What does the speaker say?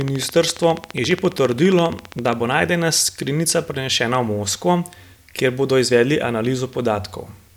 ministrstvo je že potrdilo, da bo najdena skrinjica prenešena v Moskvo, kjer bodo izvedli analizo podatkov.